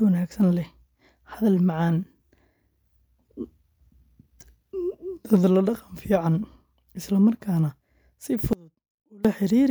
wanaagsan leh, hadal macaan, dad la dhaqan fiican, isla markaana si fudud ula xiriiri